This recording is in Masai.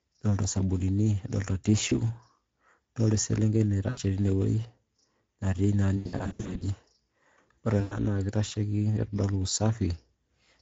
,adolta sabunini, adolta tissue ,adolta eselenkei naitashe tinewei, natii na ninye atua aji. Ore na kitasheki ousafi,